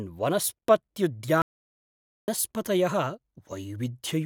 वनस्पत्युद्याने वनस्पतयः वैविध्ययुताः